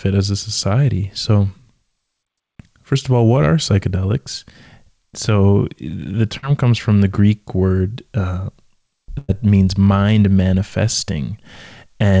as a society. So, first of all, what are psychedelics? So, the term comes from the Greek word uh, that means mind manifesting.